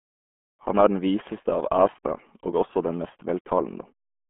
Han er den viseste av æsene og også den mest veltalende.